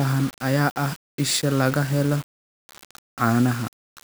ayaa ah isha laga helo caanaha.